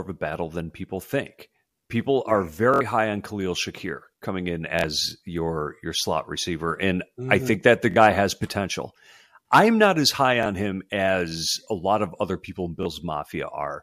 of a battle than people think. People are very high on Khalil Shakir coming in as your your slot receiver, and mm-hmm. I think that the guy has potential. I'm not as high on him as a lot of other people in Bills Mafia are.